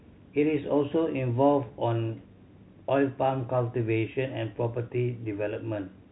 it is also involved on oil palm cultivation and property development